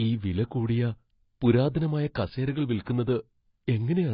ഈ വില കൂടിയ പുരാതനമായ കസേരകൾ വിൽക്കുന്നത് എങ്ങനെയാണാവോ!